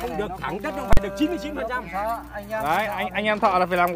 không được thẳng chất không phải được 99 phần trăm đấy anh anh em thợ là phải làm có